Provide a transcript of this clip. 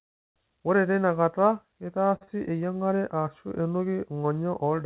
ore teina kata, keitaasi eyiangare aashu enuki ng'onyo o